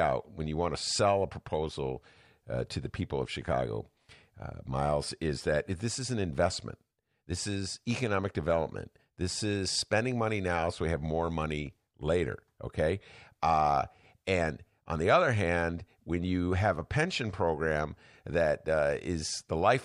out, when you want to sell a proposal uh, to the people of Chicago, uh, Miles, is that this is an investment this is economic development. This is spending money now so we have more money later. Okay. Uh, and on the other hand, when you have a pension program that uh, is the